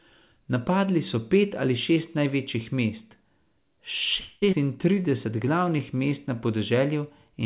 Napadli so pet ali šest največjih mest, šestintrideset glavnih mest na podeželju